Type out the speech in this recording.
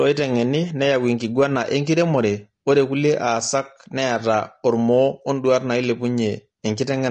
loitengeni neyau enkiguana enkiremore, ore kulie aasak neata ormoo onduat nailepunyie enkiteng'enare